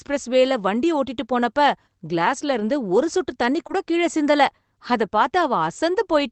எக்ஸ்பிரஸ்வேல வண்டி ஓட்டிட்டுப் போனப்ப கிளாஸ்ல இருந்து ஒரு சொட்டு தண்ணி கூட கீழ சிந்தல, அதப் பாத்து அவ அசந்துப் போயிட்டா